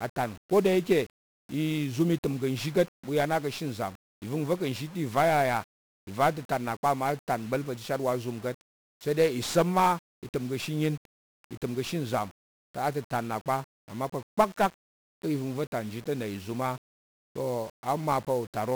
a tán, ko de inke izum i təm ka̱ nzhi ka̱t, ɓu ya na ka̱ ashe nzam, i va̱ngva̱ ka̱ nzhi te, ìva i ya a yà, ìva tán na kpa amma ìva tán gba̱l pa̱ chichat wa azum ka̱t, sade iza̱m mma i təm ka̱ ashe ayin i təm ka̱ ashe nzam a ntətán na kpa amma pa̱ kpaktak te iva̱ngva̱ tán ji te nnà ìzum á. So ama pa̱ utarok